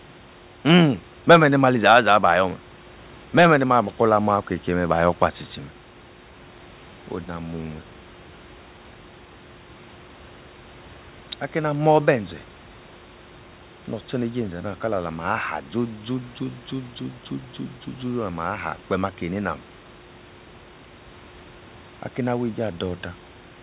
hmmm-meh-meh ni-mah li-zaha zaha bah-yoor-meh, meh-meh ni-mah-kwa-lah-mua kie-kie meh, bah-yor kpah tchi-tchi meh, o'hna mua meh, ah-keina-mor-beh-enze, nor-tchor-neiji enza-nah, kala-lah-mah ha-zo-zo-zo-zo-zo-zo-zo-zo-zo oh alah-mah ha-kpeem ah-keinei na-meh, ah-keina-wueijei ador-tah,